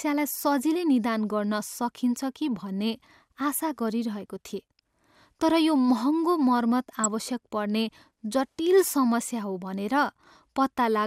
सजिलै निदान गर्न सकिन्छ कि भन्ने आशा गरिरहेको थिएँ, तर यो महँगो मर्मत आवश्यक पर्ने जटिल समस्या हो भनेर पत्ता